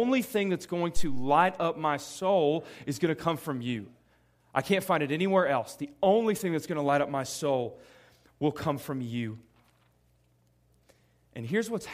only thing that's going to light up my soul is going to come from you. I can't find it anywhere else. The only thing that's going to light up my soul will come from you. And here's what's